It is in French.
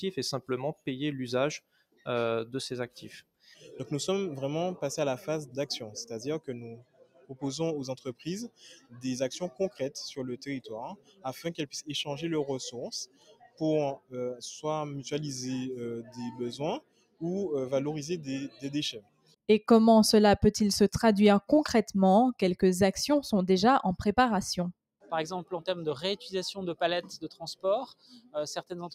actifs, et simplement payer l'usage euh, de ces actifs. Donc nous sommes vraiment passés à la phase d'action, c'est-à-dire que nous proposons aux entreprises des actions concrètes sur le territoire afin qu'elles puissent échanger leurs ressources pour euh, soit mutualiser euh, des besoins ou euh, valoriser des déchets. Et comment cela peut-il se traduire concrètement Quelques actions sont déjà en préparation. Par exemple, en termes de réutilisation de palettes de transport, euh, certaines